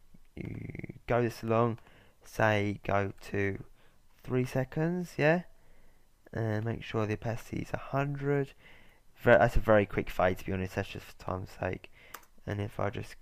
you go this along, say go to 3 seconds, yeah? And make sure the opacity is 100. that's a very quick fade to be honest, that's just for time's sake. And if I just